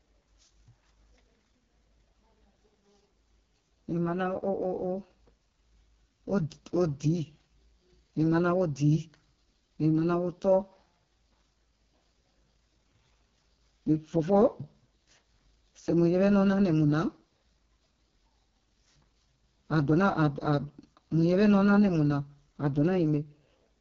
Mìŋ maŋ o o o wo diì, mìŋ manaŋ wò dìii, mìŋ manaŋ wo tɔɔ, fòfoo, sèèùm yewe nɔŋ nɛnɛ̀ŋ mùŋ hnàŋ, à à à mùŋ yewe nɔŋ nɛnɛ̀ŋ mùŋ hnàŋ, àŋ donàŋ nyìmè,